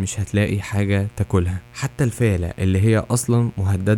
مش هتلاقي حاجة تاكلها حتى الفيلة اللي هي أصلا مهددة